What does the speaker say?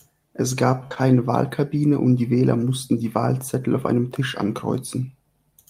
Es gab keine Wahlkabine und die Wähler mussten die Wahlzettel auf einem Tisch ankreuzen.